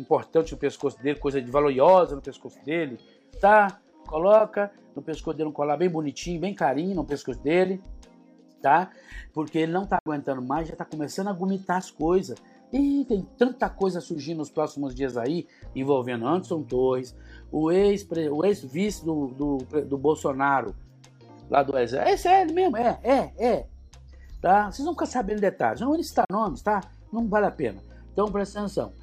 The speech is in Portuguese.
importante no pescoço dele, coisa de valiosa no pescoço dele, tá? Coloca no pescoço dele um colar bem bonitinho, bem carinho no pescoço dele, tá? Porque ele não tá aguentando mais, já tá começando a vomitar as coisas. E tem tanta coisa surgindo nos próximos dias aí, envolvendo Anderson Torres, o ex-vice ex do, do, do Bolsonaro, lá do Exército. É sério mesmo, é, é, é. Tá? Vocês vão ficar sabendo detalhes. Não vou listar nomes, tá? Não vale a pena. Então presta atenção.